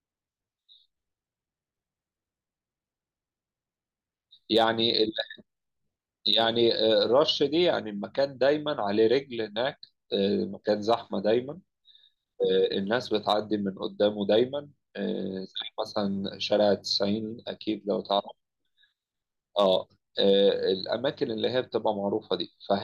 يعني ال- يعني آه، الرش دي يعني المكان دايما عليه رجل هناك آه، مكان زحمة دايما آه، الناس بتعدي من قدامه دايما آه، زي مثلا شارع 90 أكيد لو تعرف اه آه، الأماكن اللي هي بتبقى معروفة دي